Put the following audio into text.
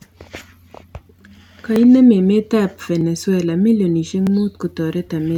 kainem emetap venezuala millionisiek muut kotaret